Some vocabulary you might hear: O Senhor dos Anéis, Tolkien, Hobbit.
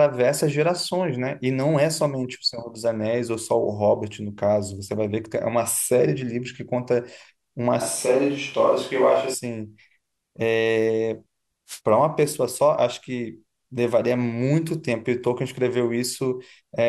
atravessa gerações, né? E não é somente O Senhor dos Anéis ou só o Hobbit, no caso. Você vai ver que é uma série de livros que conta uma série de histórias que eu acho assim é, para uma pessoa só, acho que levaria muito tempo. E o Tolkien escreveu isso